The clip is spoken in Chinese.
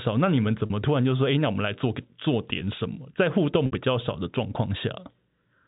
少，那你们怎么突然就说，哎，那我们来做做点什么？在互动比较少的状况下，